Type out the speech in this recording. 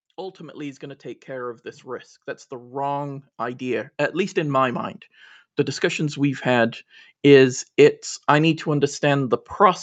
ultimately is going to take care of this risk. That's the wrong idea, at least in my mind. The discussions we've had is it's, I need to understand the process